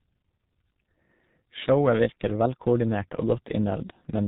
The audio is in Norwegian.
Showet virker velkoordinert og godt innøvd, men